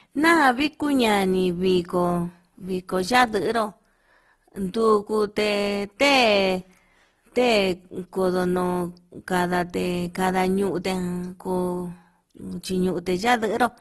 Ñaviko ñanii viko viko yanderó, ndukuti te te kondono kandañe kandadute ján ño'o chiñute yanderó,